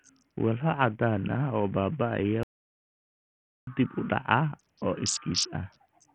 walxo caddaan ah oo baaba'aya dib u dhac ah oo iskiis ah.